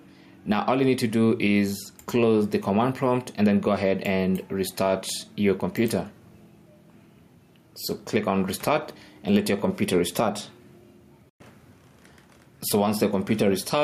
now all you need to do is close the command prompt and then go ahead and restart your computer. So click on restart and let your computer restart. So once the computer restarts,